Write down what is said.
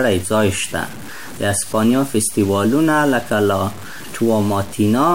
ځای شته. د هسپانیا فستیوالونه لکه لا ټوماتینا